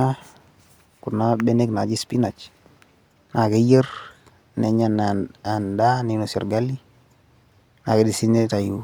kuna benek naji spinach naa keyer nenya anaa endaa neinosie olgali, naa keidim aitayu